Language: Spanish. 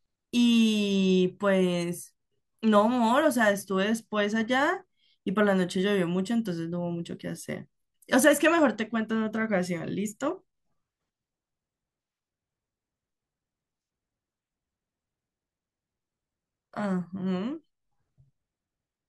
Y pues, no, amor, o sea, estuve después allá y por la noche llovió mucho, entonces no hubo mucho que hacer. O sea, es que mejor te cuento en otra ocasión, ¿listo? Ajá.